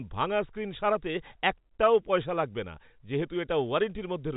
ভাঙা স্ক্রিন সারাতে একটা পয়সাও লাগবে না। যেহেতু এটা ওয়ারান্টির মধ্যে